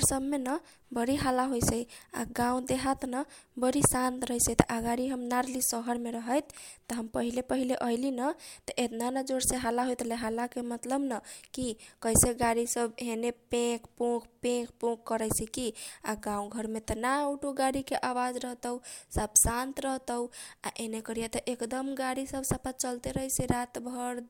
सब मेन बरी हाला होइसै आ गाउँ देहात मेन बरी शान्त रहैसै। त अगाडि हम ना रहली सहर मे रहैत त हम पहिले पहिले कालीन त ऐतना न जोरसे हाला होइत रहलै हाला के मतलब न कि कैसे गारी सब ऐने पेक पोक पेक पोक की । आ गाउँ घरमे त ना अउटो गाडी के आवाज रहतौ सब शान्त रहतौ आ ऐने करीया त एकदम सफा गाडी सब चलते रहैसै रात भर